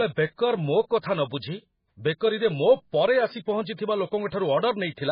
Becker ମୋ କଥା ନବୁଝି ବେକରୀରେ ମୋ ପରେ ଆସି ପହଞ୍ଚିଥିବା ଲୋକଙ୍କଠାରୁ ଅର୍ଡର୍ ନେଇଥିଲା,